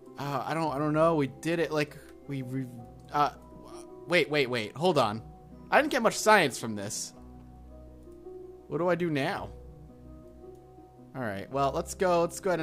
uh, I don't, I don't know. We did it. Like we, we uh, wait, wait, wait. Hold on. I didn't get much science from this. What do I do now? All right, well, let's go. Let's go ahead